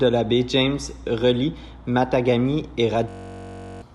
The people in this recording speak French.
de la Baie-James relie Matagami et Radisson.